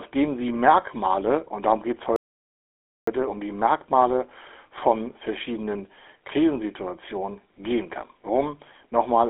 trotzdem Sie Merkmale, und darum geht es heute um die Merkmale von verschiedenen Krisensituationen gehen kann. Warum? Nochmal,